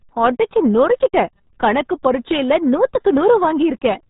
அடிச்சு நொறுக்கிட்டேன்! கணக்கு பரிட்சையில் நூத்துக்கு நூறு வாங்கி இருக்கேன்.